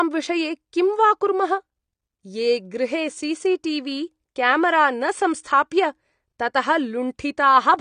विषये किं वा कुर्मः, ये गृहे C C T V camera न संस्थाप्य, ततः लुण्ठिताः